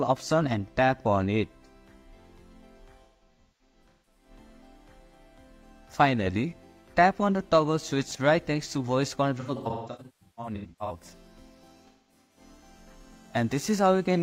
option and tap on it. Finally, tap on the toggle switch right next to voice control option to turn it off. And this is how you can